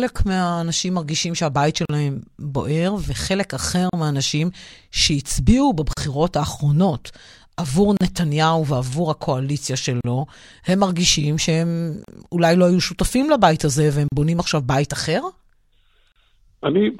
מהאנשים מרגישים שהבית שלהם בוער, וחלק אחר מהאנשים שהצביעו בבחירות האחרונות עבור נתניהו ועבור הקואליציה שלו, הם מרגישים שהם אולי לא היו שותפים לבית הזה והם בונים עכשיו בית אחר? אני